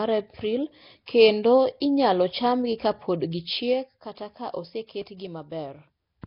mar April, kendo inyalo chamgi ka pod gichiek kata ka oseketgi maber.